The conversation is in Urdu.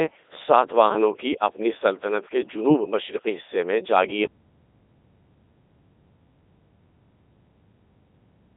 ساتواہنوں کی اپنی سلطنت کے جنوب مشرقی حصے میں جاگیردار